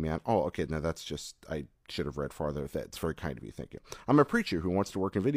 man. Oh, okay. Now that's just, I should have read farther. That's very kind of you. Thank you. I'm a preacher who wants to work in video